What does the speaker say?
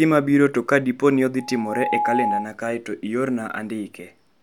gima mabiro ka dipo ni odhi timore e kalendana kae to iorna andiko.